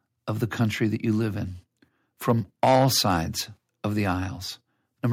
of the country that you live in from all sides of the aisles. Number